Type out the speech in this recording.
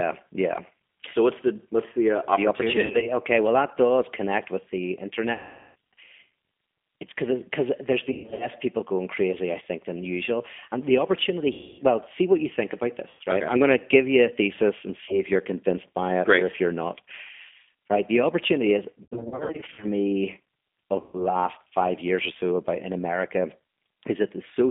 yeah. So what's the what's the uh, opportunity? The opportunity. Okay, well that does connect with the internet it's because because there's been less people going crazy, I think, than usual. And the opportunity well, see what you think about this, right? Okay. I'm going to give you a thesis and see if you're convinced by it Great. or if you're not. Right. The opportunity is the worry for me of last five years or so about in America is that the social